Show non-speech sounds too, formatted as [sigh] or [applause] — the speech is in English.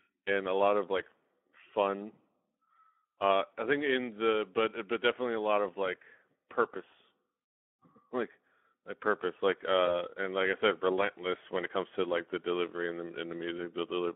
and a lot of like fun. Uh, I think in the but but definitely a lot of like purpose, [laughs] like like purpose, like uh, and like I said, relentless when it comes to like the delivery and the and the music, the delivery